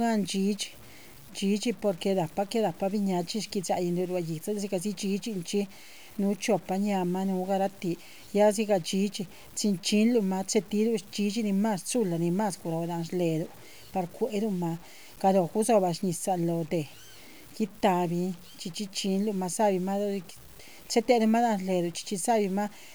dhxídhxi, dhxídhxi porque napaa que rapa biñasxhi gui´dxain nin riu rua yídziluh, dhxídhxi nu chiopa ñaama. ya siga dhxídhxi chin xiínnluma chetiru nin mas chula, nin mas guro lanh sleluh par cu´eruma galo gusobarú s ñisaru lo deh rta´bi,´bin chxíchi dxiínnluma, sa´bima loh du´h,